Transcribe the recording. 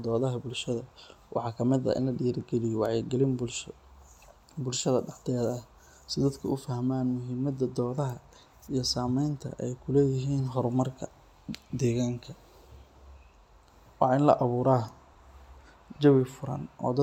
waxaa kamid ah in dadka aay fahmaan sameenta aay kukeyihn, in